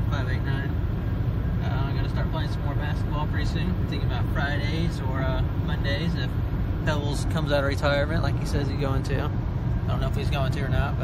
589. Uh, I'm going to start playing some more basketball pretty soon. Thinking about Fridays or uh, Mondays if Pebbles comes out of retirement like he says he's going to. I don't know if he's going to or not,